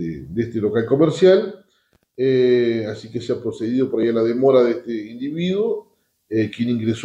este local comercial. Eh, así que se ha procedido por ahí a la demora de este individuo, quien ingresó